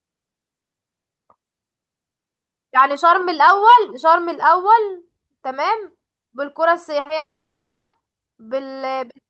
يعني شرم الأول شرم الأول تمام بالقرى السياحية بال...